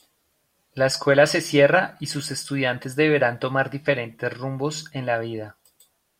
La escuela se cierra, y sus estudiantes deberán tomar diferentes rumbos en la vida.